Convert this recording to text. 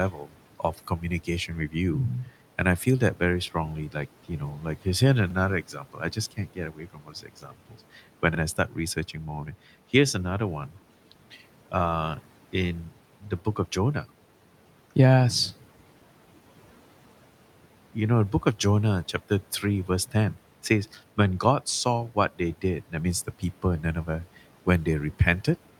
level of communication with you. mm And I feel that very strongly. Like, you know, like here's another example. I just can't get away from all these examples when I start researching more. Here's another one uh, in the book of Jonah. Yes. You know, the book of Jonah, chapter 3, verse 10 says, When God saw what they did, that means the people in Nineveh, when they repented,